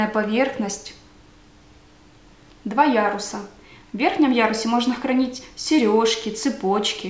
поверхность, два яруса. В верхнем ярусе можно хранить сережки, цепочки,